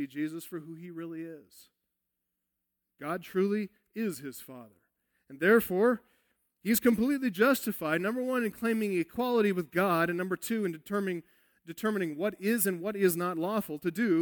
Jesus for who he really is. God truly is his Father. And therefore, he's completely justified, number one, in claiming equality with God, and number two, in determining, determining what is and what is not lawful to do